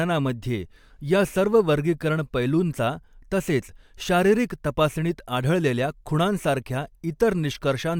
वर्णनामध्ये या सर्व वर्गीकरण पैलूंचा तसेच शारीरिक तपासणीत आढळलेल्या खुणांसारख्या इतर निष्कर्षांचा